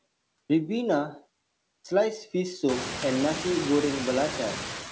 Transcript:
Ribena Sliced Fish Soup and Nasi Goreng Belacan